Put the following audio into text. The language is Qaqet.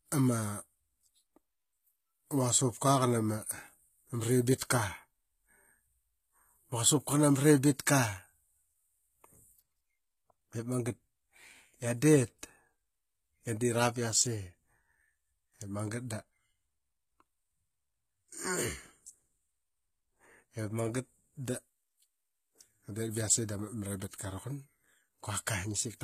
Ama qaqsupka qana ma rebitka. Magat da qian dit qi an dra ba yase ip magat da ip magat d aqian dit ba yase da ma rebitka qa ruqan, quaka ngi sik